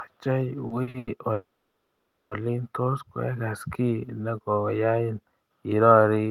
Ochei we oli tos kwegas kiiy negogoyain irori